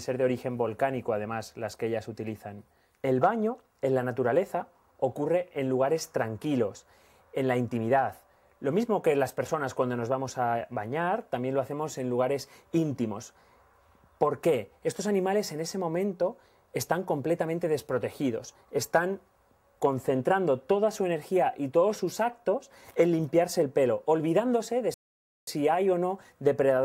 ser de origen volcánico además las que ellas utilizan. El baño en la naturaleza ocurre en lugares tranquilos, en la intimidad. Lo mismo que las personas cuando nos vamos a bañar, también lo hacemos en lugares íntimos. ¿Por qué? Estos animales en ese momento están completamente desprotegidos, están concentrando toda su energía y todos sus actos en limpiarse el pelo, olvidándose de si hay o no depredadores